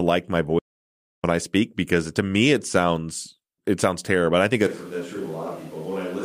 like my voice when I speak because to me it sounds it sounds terrible. But I think that's that's true of a lot of people. But when I listen to